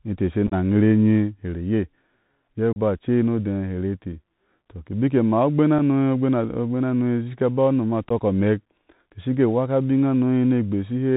mitte mte she nanyir eŋye, hari iye abaa cei niode hari e inte ki bike e maa ogbén hsano, shi ka a baa unom a tɔkɔ amɛk, ki shike waka abin hano, nike gbeshihe